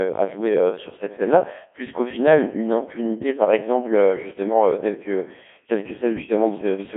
à jouer euh, sur cette scène-là, puisqu'au final, une impunité, par exemple, euh, justement, euh, telle que, telle que celle justement de ce, de ce